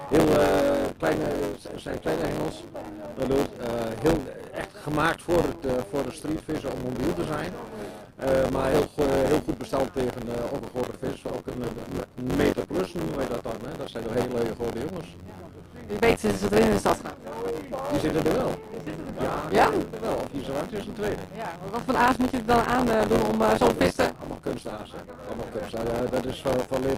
heel kleine, zijn kleine hengels. heel, echt gemaakt voor, het, voor de streetvissen om mobiel te zijn. Eh, maar heel, eh, heel goed besteld tegen eh, ook een grote vis. Ook een meter plus noemen wij dat dan. Hè? Dat zijn de hele grote jongens. Ja. Wie weet zitten ze erin in de stad gaan. Die zitten er wel. Die zitten er wel. Ja, die zitten er wel. Of je zwangt dus is een tweede. Ja, wat voor aas moet je er dan aan doen om zo'n vis te... Allemaal kunstaas. Hè? Allemaal kunstaas. dat is van, van